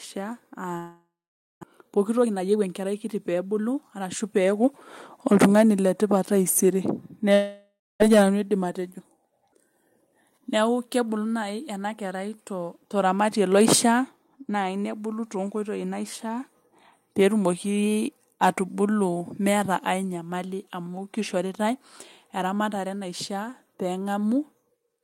naishia ah, pooki toki nayieu enkerai kiti pee ebulu arashu peeku oltungani le tipat taisere nejia nanu aidim atejo neaku, kebulu naaji ena kerai toramatie loishaa naaji nebolu to nkoitoi toramatie loishaa peetumoki atubulu meeta ae nyamali amu, kishoritae eramatare naishia pee engamu